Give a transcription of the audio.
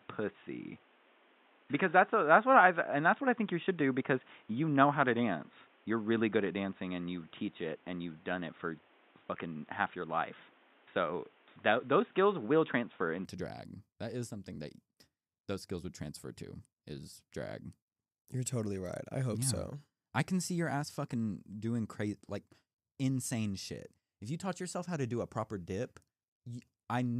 pussy. Because that's a, that's what I and that's what I think you should do because you know how to dance. You're really good at dancing and you teach it and you've done it for fucking half your life. So that those skills will transfer into drag. That is something that those skills would transfer to is drag. You're totally right. I hope Yeah. so. I can see your ass fucking doing crazy, like insane shit. If you taught yourself how to do a proper dip, I